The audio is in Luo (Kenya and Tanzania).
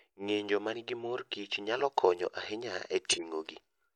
Ng'injo ma nigi mor kich nyalo konyo ahinya e ting'ogi.